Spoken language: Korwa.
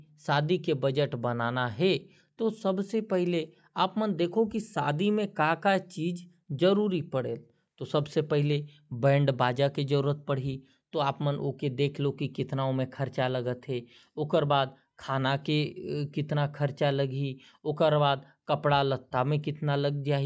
शादी के बजट बनाए बर । सबसे पहले का का चीज में खर्चा लगही ओला देखना पढ़ी। बैंड बाजा के खर्चा, खाना के खर्चा, कपड़ा के खर्चा,